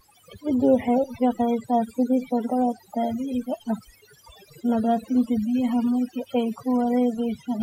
Ciiddu waxay u shaqeysaa sidii shaandhada dabiiciga ah, nadiifinta biyaha marka ay ku wareegeyso